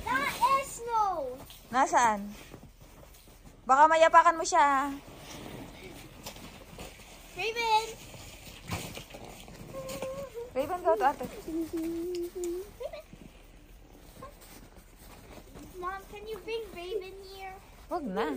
That is snow! Nasaan? Baka mayapakan mo siya. Raven! Raven, go to ate. Mom, can you bring Raven here? Wag na.